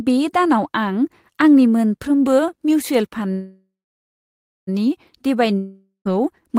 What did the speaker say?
बे दानाव आं आंनि मोनफ्रोमबो मिउचुएल फान्डनि डिभायडेन्डफोरखौ